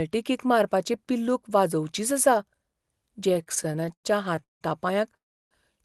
kick मारपाची पिल्लूक वाजोवचीच आसा, जॅक्सनाच्या हाता पांयांक